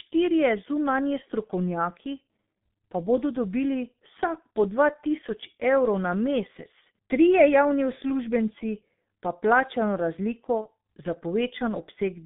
Štirje zunanji strokovnjaki pa bodo dobili vsak po dva tisoč evrov na mesec, trije javni uslužbenci pa plačano razliko za povečan obseg